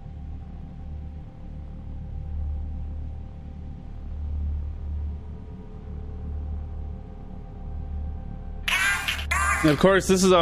And of course, this is